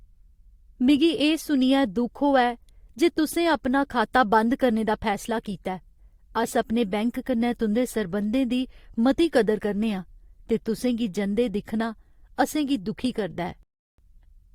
मिगी एह् सुनियै दुख होआ ऐ जे तुसें अपना खाता बंद करने दा फैसला कीता ऐ। अस अपने बैंक कन्नै तुं'दे सरबंधें दी मती कदर करने आं ते तुसें गी जंदे दिक्खना असें गी दुखी करदा ऐ।